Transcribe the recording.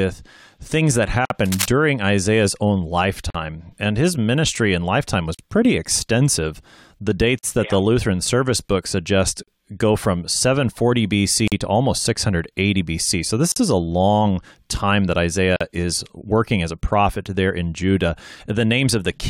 with things that happened during Isaiah's own lifetime. And his ministry and lifetime was pretty extensive. The dates that yeah. the Lutheran service book suggests go from 740 BC to almost 680 BC. So this is a long time that Isaiah is working as a prophet there in Judah. The names of the